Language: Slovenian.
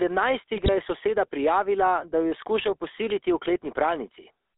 sedemnajstih ga je soseda prijavila, da jo je skušal posiliti v kletni pralnici.